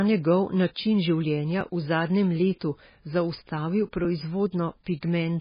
njegov način življenja v zadnjem letu zaustavil proizvodnjo pigmenta?